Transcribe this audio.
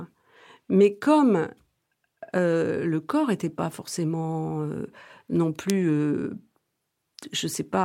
Mais comme euh, le corps n'était pas forcément euh, non plus, euh, je ne sais pas,